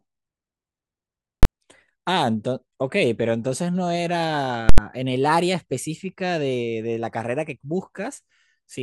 Ah, entonces, ok, pero entonces no era en el área específica de, de la carrera que buscas,